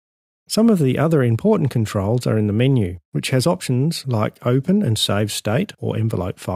Some of the other important controls are in the menu, which has options like Open and Save State or Envelope